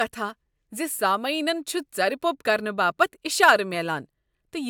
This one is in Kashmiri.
کتھاہ ز سامعینن چھُ ژرِپو٘پ کرنہٕ باپت اشارٕ میلان تہٕ یہ